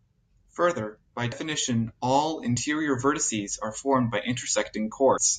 Further, by definition "all" interior vertices are formed by intersecting chords.